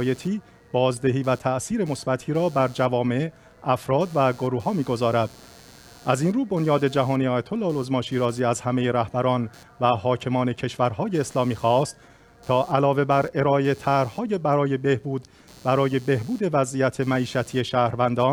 شرایطی بازدهی و تأثیر مثبتی را بر جوامع، افراد و گروه ها گذارد از این رو بنیاد جهانی آیت الله شیرازی از همه رهبران و حاکمان کشورهای اسلامی خواست تا علاوه بر ارائه طرحهای برای بهبود برای بهبود وضعیت معیشتی شهروندان